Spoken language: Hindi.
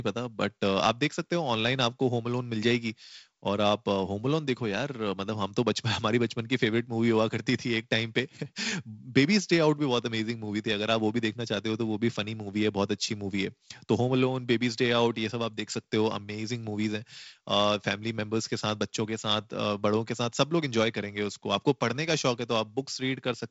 पता बट आप देख सकते हो ऑनलाइन आपको होम लोन मिल जाएगी और आप होमलोन देखो यार मतलब हम तो बचपन हमारी बचपन की फेवरेट मूवी हुआ करती थी एक टाइम पे बेबी स्टे आउट भी बहुत अमेजिंग मूवी थी अगर आप वो भी देखना चाहते हो तो वो भी फनी मूवी है बहुत अच्छी मूवी है तो home loan baby stay out ये सब आप देख सकते हो अमेजिंग मूवीज़ हैं फैमिली मेम्बर्स के साथ बच्चों के साथ बड़ों के साथ सब लोग इन्जॉय करेंगे उसको आपको पढ़ने का शौक है तो आप बुक्स रीड कर